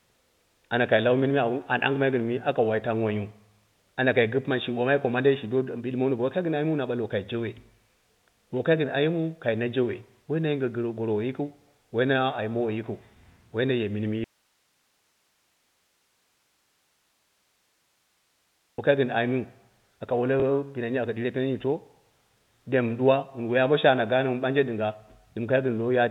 Ana kai law mim awu, an angɨmai gɨn mi? Aka wai tangnghoiu, anya kai gɨpɨmai shi do shi ɓomai ko mandei shi do shi bɨdi mono bo wokai gɨn ayimma na na ɓalwo kai jewe. Bo wo kai gɨn ayimu kai naje we woina yinge gɨn gorowo yikiu, woi na ai mowo yikiu woi na ye minmi wokai gin ayimm aka wole pinenmi, akka ɗiure pinenni to? Dem duwa mɨn wai ambo shanna gaanmu ɓanje ɗinga, ɗim kai gin lowo yadi